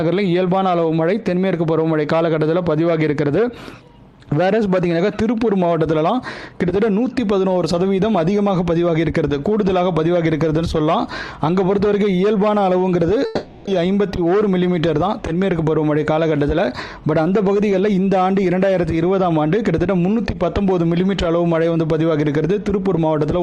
மாநகரில் இயல்பான அளவு மழை தென்மேற்கு பருவமழை காலகட்டத்தில் பதிவாகி இருக்கிறது வேறஸ் பார்த்தீங்கன்னாக்கா திருப்பூர் மாவட்டத்திலலாம் கிட்டத்தட்ட நூற்றி பதினோரு சதவீதம் அதிகமாக பதிவாகி இருக்கிறது கூடுதலாக பதிவாகி இருக்கிறதுன்னு சொல்லலாம் அங்கே பொறுத்த வரைக்கும் இயல்பான அளவுங்கிறது ஐம்பத்தி ஓரு மில்லிமீட்டர் தான் தென்மேற்கு பருவமழை காலகட்டத்தில் பட் அந்த பகுதிகளில் இந்த ஆண்டு இரண்டாயிரத்தி இருபதாம் ஆண்டு கிட்டத்தட்ட முந்நூற்றி பத்தொம்போது மில்லிமீட்டர் அளவு மழை வந்து பதிவாகி இருக்கிறது திருப்பூர் மாவட்டத்தில்